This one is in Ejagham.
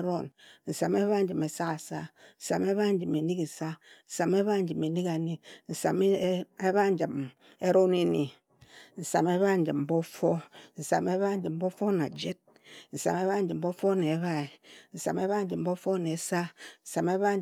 eron, nsam ebhae njim esagasa, nsam ebhae njim enigisa, nsam ebhae njim enigani, nsam ebhae njim eroneni, nsam ebhae njim bofo, nsam ebhae njim bofo na jit, nsam ebhae njim bofo na ebhae, nsam ebhae njim bofo na esa, nsam ebhae